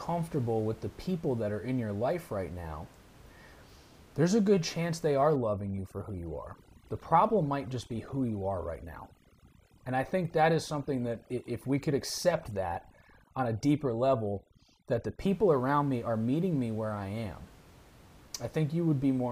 uncomfortable with the people that are in your life right now, there's a good chance they are loving you for who you are. The problem might just be who you are right now. And I think that is something that if we could accept that on a deeper level, that the people around me are meeting me where I am, I think you would be more